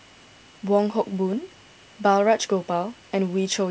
Wong Hock Boon Balraj Gopal and Wee Cho